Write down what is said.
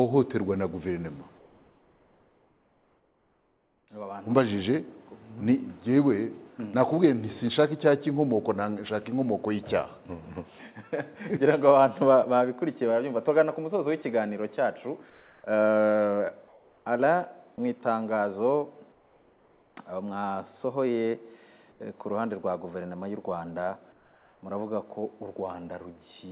bahohoterwa na guverinoma mbajije ni byewe hmm. nakubwiye nti sinshaka icyaha cy'inkomoko nshaka inkomoko y'icyaha kugira ngo abantu babikurikiye barabyumva tugana ku musozi w'ikiganiro cyacu eh, ara mu itangazo eh, mwasohoye eh, ku ruhande rwa guverinoma y'u rwanda muravuga ko u rwanda rugiye